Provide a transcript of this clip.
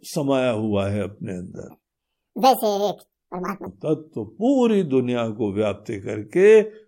समाया हुआ है अपने अंदर वैसे एक परमात्मा तत्व तो पूरी दुनिया को व्याप्त करके